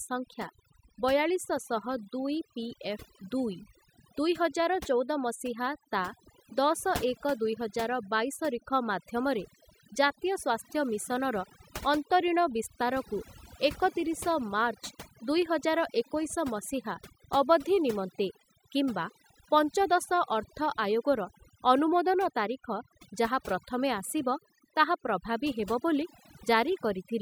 ସଂଖ୍ୟା ବୟାଲିଶଶହ ଦୁଇ ପି.ଏଫ୍. ଦୁଇ, ଦୁଇହଜାର ଚଉଦ ମସିହା ତା' ଦଶ ଏକ ଦୁଇହଜାର ବାଇଶ ରିଖ ମାଧ୍ୟମରେ ଜାତୀୟ ସ୍ୱାସ୍ଥ୍ୟ ମିଶନର ଅନ୍ତରୀଣ ବିସ୍ତାରକୁ ଏକତିରିଶ ମାର୍ଚ୍ଚ ଦୁଇହଜାର ଏକୋଇଶ ମସିହା ଅବଧି ନିମନ୍ତେ କିମ୍ବା ପଞ୍ଚଦଶ ଅର୍ଥ ଆୟୋଗର ଅନୁମୋଦନ ତାରିଖ, ଯାହା ପ୍ରଥମେ ଆସିବ, ତାହା ପ୍ରଭାବୀ ହେବ ବୋଲି ଜାରି କରିଥିଲେ ।